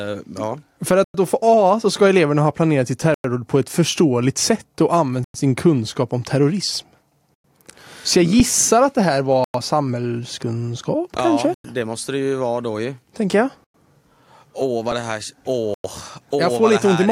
ja. För att då få A så ska eleverna ha planerat sitt terror på ett förståeligt sätt och använt sin kunskap om terrorism. Så jag gissar att det här var samhällskunskap ja, kanske? Ja, det måste det ju vara då ju. Tänker jag. Åh, vad det här... Åh, åh Jag får lite ont i